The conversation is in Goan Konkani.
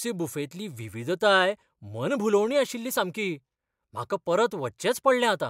बुफेंतली विविधताय मन भुलोवणी आशिल्ली सामकी! म्हाका परत वचचेंच पडलें आतां.